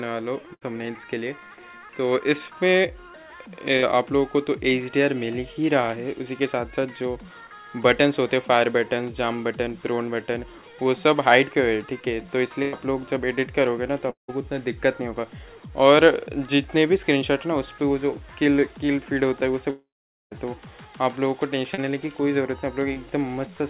देने वाला हूँ थंबनेल्स के लिए तो इसमें आप लोगों को तो एच मिल ही रहा है उसी के साथ साथ जो बटन्स होते हैं fire button jam button prone button वो सब हाइड के हुए ठीक है तो इसलिए आप लोग जब एडिट करोगे ना तो को उतना दिक्कत नहीं होगा और जितने भी शॉट ना उस पर वो जो किल किल फीड होता है वो सब तो आप लोगों को टेंशन लेने की कोई ज़रूरत नहीं आप लोग एकदम मस्त